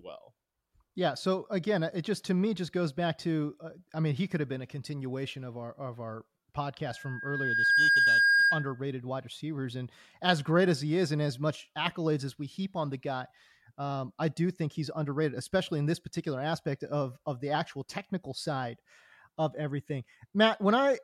well. Yeah. So again, it just to me just goes back to uh, I mean he could have been a continuation of our of our podcast from earlier this week about underrated wide receivers, and as great as he is, and as much accolades as we heap on the guy um, I do think he's underrated, especially in this particular aspect of of the actual technical side of everything. Matt, when I